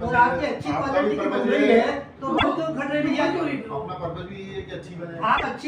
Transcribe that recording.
आपकी अच्छी क्वालिटी की बन रही है तो रोड है आप अच्छी